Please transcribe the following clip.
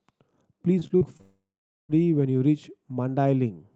please look for Cody when you reach Mandai Link